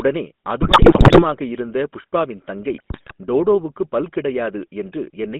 உடனே, அதுவரை மௌனமாக இருந்த புஷ்பாவின் தங்கை, டோடோவுக்கு பல் கிடையாது, என்று என்னை